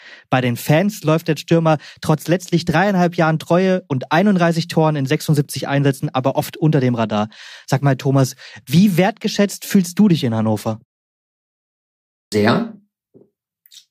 Bei den Fans läuft der Stürmer trotz letztlich dreieinhalb Jahren Treue und 31 Toren in 76 Einsätzen aber oft unter dem Radar. Sag mal, Thomas, wie wertgeschätzt fühlst du dich in Hannover? sehr.